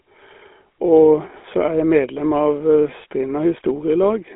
Og så er jeg medlem av Strinda historielag.